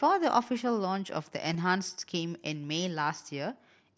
the official launch of the enhanced scheme in May last year